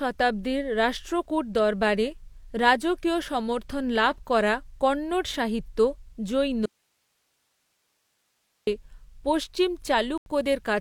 শতাব্দীর রাষ্ট্রকূট দরবারে, রাজকীয় সমর্থন লাভ করা কন্নড় সাহিত্য, জৈন পশ্চিম চালুক্যদের কাছ